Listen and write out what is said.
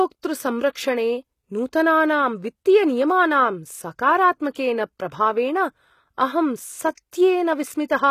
उपभोक्तृसंरक्षणे नूतनानां वित्तीयनियमानां सकारात्मकेन प्रभावेण अहं सत्येन विस्मितः